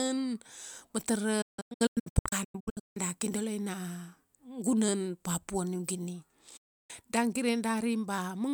ma tara, nagalana pakana bula, kada kidoloina, gunan Papua New Guinea. Da gire dari ba